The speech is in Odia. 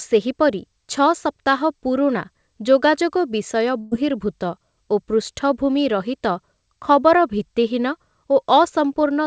ସେହିପରି ଛଅ ସପ୍ତାହ ପୁରୁଣା ଯୋଗାଯୋଗ ବିଷୟ ବର୍ହିଭୂତ ଓ ପୁଷ୍ଟଭୂମି ରହିତ ଖବର ଭିତ୍ତିହୀନ ଓ ଅସମ୍ପୂର୍ଣ୍ଣ